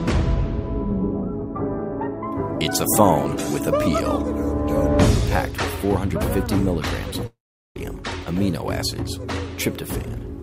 It's a phone with appeal. 450 milligrams of potassium, amino acids, tryptophan, and